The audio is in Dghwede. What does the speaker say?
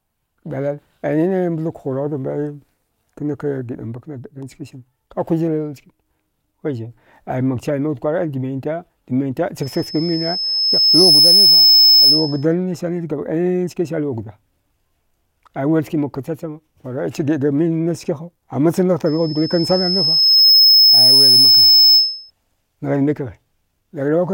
ay nine mthukha wuraudambai knake giɗamba kna gabɗai chkinsane akwizil wud chkine kwizin ai makchaminwud kwara dminta dminta cha ksagchga mina chka luwa guda nifa luwa gudan nisani gabɗai chkinsani luwa guda aiwirska makka chachama kwara icha gigamin nachskiha ama chanaghtar naghawudgule kansanannifa aya wirmaka, nghin mikghe lukwakna